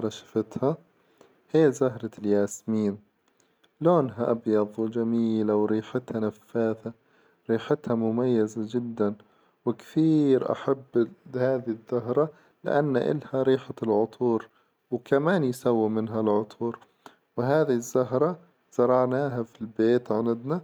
شفتها هي زهرة الياسمين، لونها أبيظ وجميلة، وريحتها نفاذة، ريحتها مميزة جدا، وكثير أحب هذي الزهرة لأن إلها ريحة العطور، وكمان يسوو منها العطور، وهذه الزهرة زرعناها في البيت عندنا